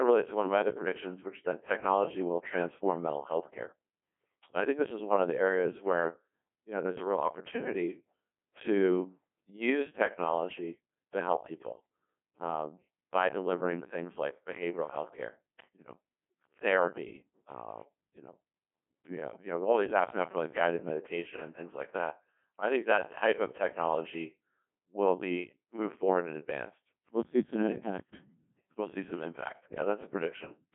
of relates to one of my other predictions, which is that technology will transform mental health care. I think this is one of the areas where you know there's a real opportunity to use technology to help people um, by delivering things like behavioral health care, you know, therapy. Uh, you know, you have, you have all these apps now for like guided meditation and things like that. I think that type of technology will be moved forward and advanced. We'll see some and impact. I, we'll see some impact. Yeah, that's a prediction.